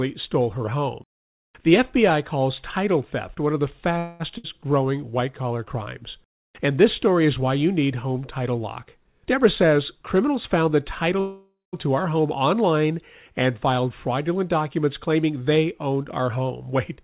stole her home. The FBI calls title theft one of the fastest growing white collar crimes. And this story is why you need Home Title Lock. Deborah says criminals found the title to our home online and filed fraudulent documents claiming they owned our home. Wait,